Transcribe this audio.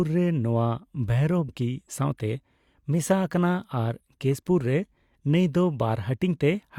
ᱨᱮ ᱱᱚᱣᱟ ᱵᱷᱚᱭᱨᱚᱵᱵᱟᱱᱠᱤ ᱥᱟᱣᱛᱮ ᱢᱮᱥᱟ ᱟᱠᱟᱱᱟ ᱟᱨ ᱠᱮᱥᱯᱩᱨ ᱨᱮ ᱱᱟᱹᱭ ᱫᱚ ᱵᱟᱨ ᱦᱟᱹᱴᱤᱧ ᱛᱮ